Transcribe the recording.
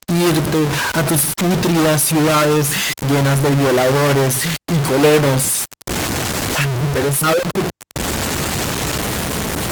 irte a tus pútridas ciudades llenas de violadores y colonos. Pero sabes,